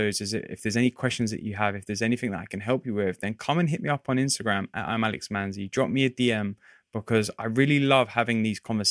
is it, if there's any questions that you have, if there's anything that I can help you with, then come and hit me up on Instagram at I'm Alex Manzi. Drop me a DM because I really love having these